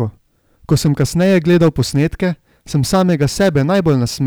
"Ko sem kasneje gledal posnetke, sem samega sebe najbolj